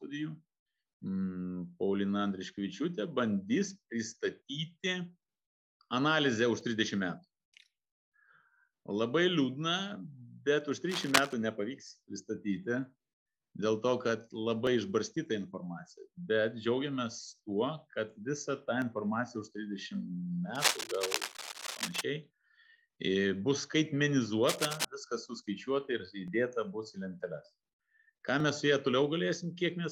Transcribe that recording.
studijų, Paulina Andriškevičiūtė, bandys pristatyti analizę už 30 metų. Labai liūdna, bet už 300 metų nepavyks pristatyti, dėl to, kad labai išbarstyta informacija. Bet džiaugiamės tuo, kad visa ta informacija už 30 metų gal panašiai bus skaitmenizuota, viskas suskaičiuota ir įdėta bus į lenteles. Ką mes su jie toliau galėsim, kiek mes